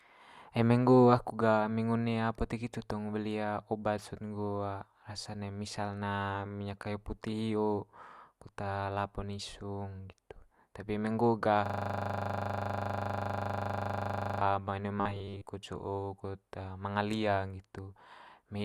Eme nggo aku ga eme ngo one apotik hitu tong ngo weli obat sot nggo rasa'n misal na minyak kayu puti hio kut lap one isung nggitu. Tapi eme nggo ga ba mai one mai kut co'o kut manga lia nggitu. Emi